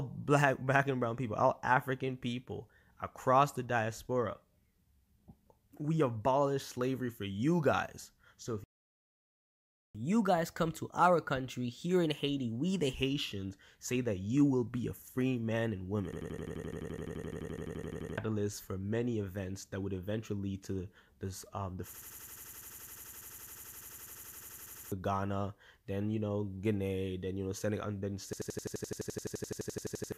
black, black and brown people, all African people across the diaspora. We abolish slavery for you guys. So if you guys come to our country here in Haiti, we the Haitians say that you will be a free man and woman. catalyst for many events that would eventually lead to this, um, the with Ghana, then you know Guinea, then you know Senegal, then different